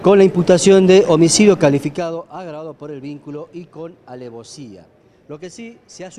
con la imputación de homicidio calificado agravado por el vínculo y con alevosía. Lo que sí se ha